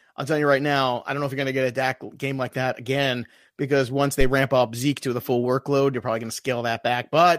i am telling you right now, I don't know if you're going to get a Dak game like that again because once they ramp up Zeke to the full workload, you're probably going to scale that back. But